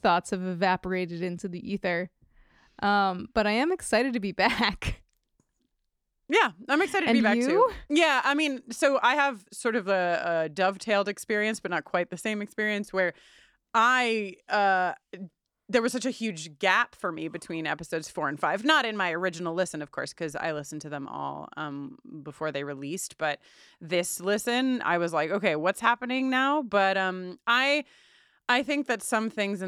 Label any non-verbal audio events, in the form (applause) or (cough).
thoughts have evaporated into the ether. Um, but I am excited to be (laughs) back. Yeah, I'm excited and to be back you? too. Yeah, I mean, so I have sort of a, a dovetailed experience, but not quite the same experience where I uh, there was such a huge gap for me between episodes four and five. Not in my original listen, of course, because I listened to them all um, before they released. But this listen, I was like, okay, what's happening now? But um, I, I think that some things in